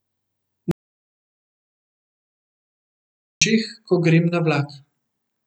očeh, ko grem na vlak.